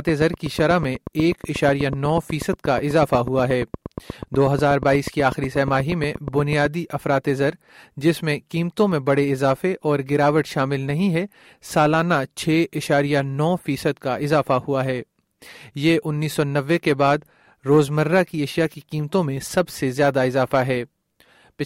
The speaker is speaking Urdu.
زر کی شرح میں ایک اشاریہ نو فیصد کا اضافہ ہوا ہے دو ہزار بائیس کی آخری سہ ماہی میں بنیادی افرات زر جس میں قیمتوں میں بڑے اضافے اور گراوٹ شامل نہیں ہے سالانہ چھ اشاریہ نو فیصد کا اضافہ ہوا ہے یہ انیس سو نوے کے بعد روزمرہ کی اشیاء کی قیمتوں میں سب سے زیادہ اضافہ ہے